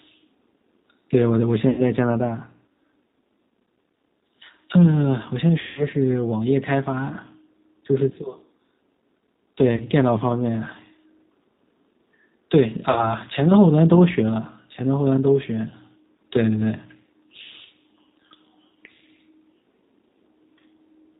对，我的，我现在加拿大，嗯，我现在学是网页开发，就是做对电脑方面，对啊、呃前端后端都学了，前端后端都学。对对对，